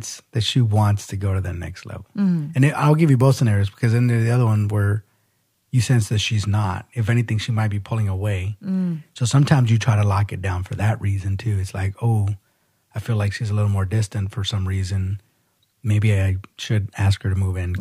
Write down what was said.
that she wants to go to the next level, mm. and it, I'll give you both scenarios because then there's the other one where you sense that she's not. If anything, she might be pulling away. Mm. So sometimes you try to lock it down for that reason too. It's like, oh, I feel like she's a little more distant for some reason. Maybe I should ask her to move in